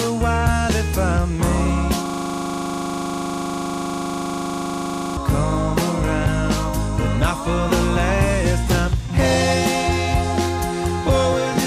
come.